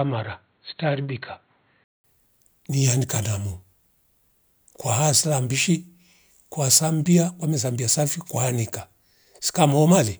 mara zitaharibika ni ye mkandamo kwa aslambishi kwa sambia kume sambia safi kwa harweka sika muomave